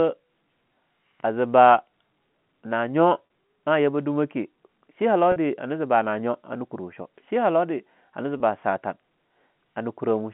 aze ba'a nahnyo ah yaba dumake she halaudah hana ziba nayo anah kurwo shou. She halau deh hanah zee ba'a satan nah anah kuromu